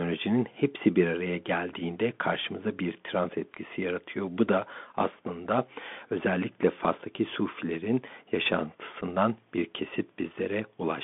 terminolojinin hepsi bir araya geldiğinde karşımıza bir trans etkisi yaratıyor. Bu da aslında özellikle Fas'taki sufilerin yaşantısından bir kesit bizlere